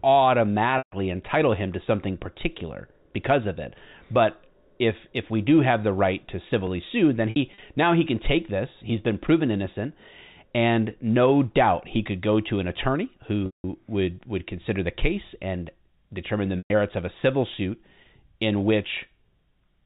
automatically entitle him to something particular because of it. But if if we do have the right to civilly sue, then he now he can take this. He's been proven innocent, and no doubt he could go to an attorney who would would consider the case and determine the merits of a civil suit in which